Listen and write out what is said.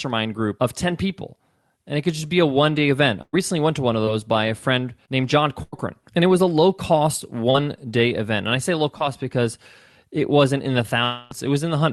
mastermind group of 10 people and it could just be a one day event. I recently went to one of those by a friend named John Corcoran, and it was a low cost one day event. And I say low cost because it wasn't in the thousands, it was in the